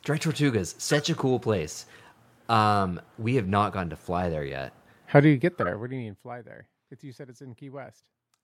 Dry Tortugas, such a cool place. Um, we have not gone to fly there yet. How do you get there? What do you mean fly there? It's, you said it's in Key West.